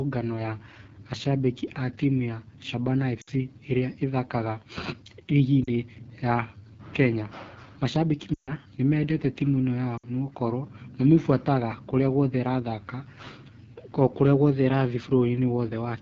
mĩrũrũngano ya cambĩki a timu ya SHABANA ĩrĩa ĩthakaga rigi-inĩ ya Kenya. Macambĩki nĩ mendete timu ĩno yao nĩ gũkorwo mamĩbuataga kũrĩa guothe ĩrathaka,o kũrĩa guothe ĩrathiĩ bũrũri-inĩ wothe wa